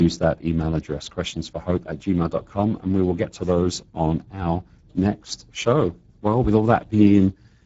use that email address, questionsforhope at gmail.com, and we will get to those on our next show. Well, with all that being